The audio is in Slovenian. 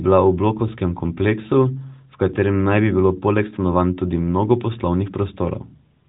bila v blokovskem kompleksu, v katerem naj bi bilo poleg stanovanj tudi mnogo poslovnih prostorov.